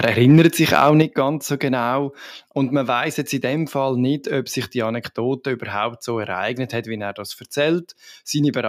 erinnert sich auch nicht ganz so genau und man weiß jetzt in dem Fall nicht, ob sich die Anekdote überhaupt so ereignet hat, wie er das erzählt. Seine